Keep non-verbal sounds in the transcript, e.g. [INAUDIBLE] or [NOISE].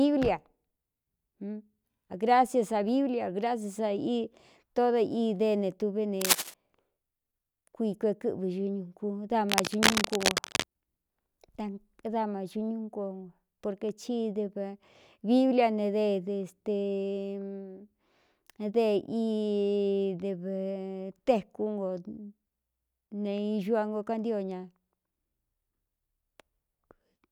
Biblia gracia sa biblia gracia ssa íi tódo i déne tuvé ne kui kue kɨꞌvɨ ñuku daachuñú kú no dama chūñú kú porkē csíi dɨv vivlia ne de de ste [HESITATION] de [HESITATION] dv tekú nko ne ixu a ngo kantío ñaneu